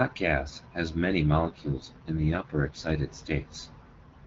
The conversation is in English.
hot gas has many molecules in the upper excited states.